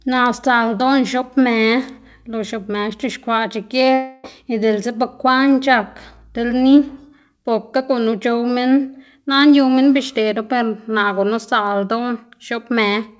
naꞌ sdzaꞌl ldoná x̱oꞌb më lo x̱ob më c̲h̲uxkwaꞌc̲h̲e giedz y diꞌltse bekwaꞌn c̲h̲ak ti lni boka gunu c̲h̲ow minn nana yu minn be xdeꞌdu per naꞌ gunu sdzaꞌl ldoná x̱oꞌb më